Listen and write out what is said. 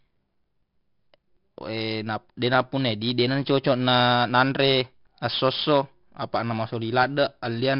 nap- deq nappunnai di deq na cocoq na- nanre esso-esso apaq na masoli laddeq ellianna